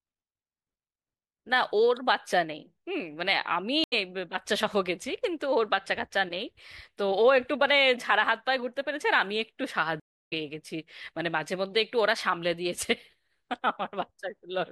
না ওর বাচ্চা নেই হুম মানে আমি এই ব- বাচ্চা সহ গেছি কিন্তু ওর বাচ্চা কাচ্চা নেই তো ও একটু মানে ঝাড়া হাত পায়ে ঘুরতে পেরেছে আর আমি একটু সাহায্য পেয়ে গেছি মানে মাঝে মধ্যে একটু ওরা সামলে দিয়েছে আমার বাচ্চাগুলোকে